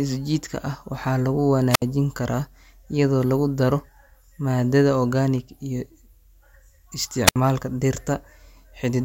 is-jiidka ah waxaa lagu wanaajin karaa iyadoo lagu daro maadada organic iyo isticmaalka dhirta xididdada